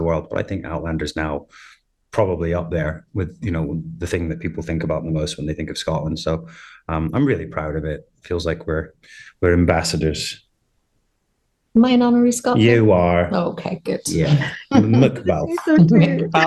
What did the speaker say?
the world, but I think Outlander's now probably up there with you know the thing that people think about the most when they think of Scotland. So um, I'm really proud of it. Feels like we're we're ambassadors. Am I an honorary Scotland? You are. Oh, okay, good. Yeah, McBalfe.